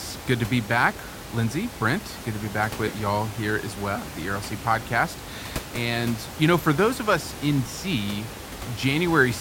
it's good to be back. Lindsay, Brent, good to be back with y'all here as well at the ERLC podcast. And, you know, for those of us in DC, January